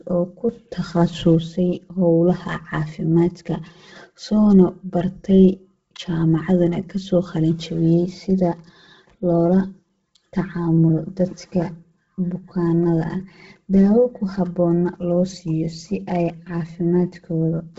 oo ku takhasusay howlaha caafimaadka, soona bartay jaamacadna ka soo qalinjibiyay sida loo la tacaamulo dadka bukaanada ah, daawo ku haboona loo siiyo si ay caafimaadkooda